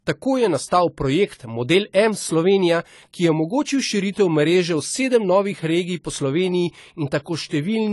Tako je nastal projekt Model M Slovenija, ki je omogočil širitev mreže v sedem novih regij po Sloveniji in tako številnim